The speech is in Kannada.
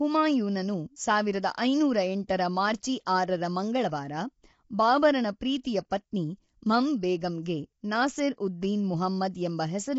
ಹುಮಾಯೂನನು ೧೫೦೮ರ ಮಾರ್ಚಿ ೬ರ ಮಂಗಳವಾರ, ಬಾಬರನ ಪ್ರೀತಿಯ ಪತ್ನಿ ಮ್ಹಮ್ ಬೇಗಂಗೆ ನಾಸಿರ್-ಉದ್-ದಿನ್ ಮುಹಮ್ಮದ್ ಎಂಬ